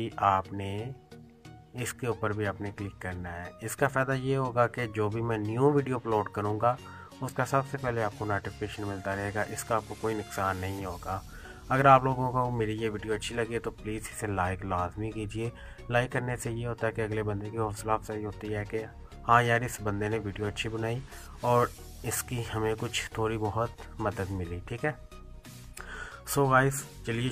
आपने इसके ऊपर भी आपने क्लिक करना है इसका फ़ायदा ये होगा कि जो भी मैं न्यू वीडियो अपलोड करूँगा उसका सबसे पहले आपको नोटिफिकेशन मिलता रहेगा इसका आपको कोई नुकसान नहीं होगा अगर आप लोगों को मेरी ये वीडियो अच्छी लगी तो प्लीज़ इसे लाइक लाजमी कीजिए लाइक करने से ये होता है कि अगले बंदे की हौसला अफजाई होती है कि हाँ यार इस बंदे ने वीडियो अच्छी बनाई और इसकी हमें कुछ थोड़ी बहुत मदद मिली ठीक है सो गाइस चलिए